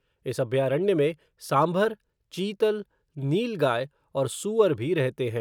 इस अभयारण्य में सांभर, चीतल, नीलगाय और सूअर भी रहते